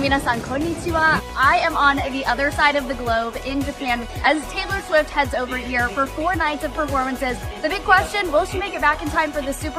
minasan konnichiwa. I am on the other side of the globe in Japan as Taylor Swift heads over here for four nights of performances. The big question, will she make it back in time for the Super